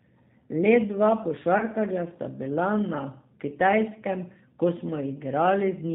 Le dva košarkarja sta bila na Kitajskem, ko smo igrali z